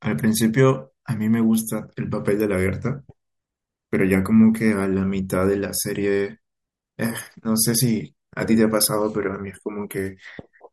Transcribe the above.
al principio a mí me gusta el papel de la Gerta, pero ya como que a la mitad de la serie, eh, no sé si a ti te ha pasado, pero a mí es como que